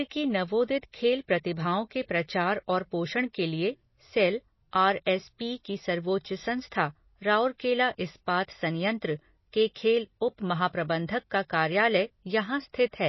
की नवोदित खेल प्रतिभाओं के प्रचार और पोषण के लिए सेल, आर एस पी की सर्वोच्च संस्था, राउरकेला इस्पात संयंत्र, के खेल उप महाप्रबंधक का कार्यालय यहां स्थित है।